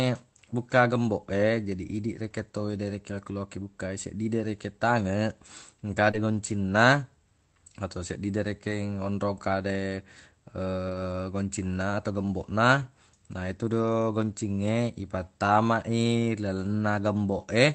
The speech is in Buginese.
bukka gemboq e jadi idiq rekeng tawwe de rekeng akko lokiq bukka seddi de rekeng tangeq engka de goncinna atau seddi de rekeng onrong ka de goncinna atau gemboq na na yetudu goccingnge ipattama i ilalenna gemboq e